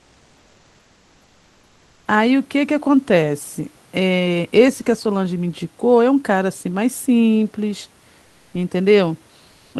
Aí o que que acontece? É, esse que a Solange me indicou é um cara assim mais simples, entendeu?